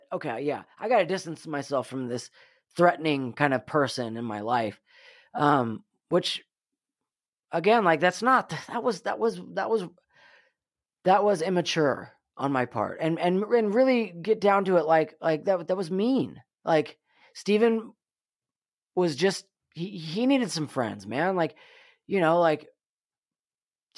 okay yeah i got to distance myself from this threatening kind of person in my life um which again like that's not that was that was that was that was immature on my part and and and really get down to it like like that that was mean like Stephen was just he he needed some friends man like you know like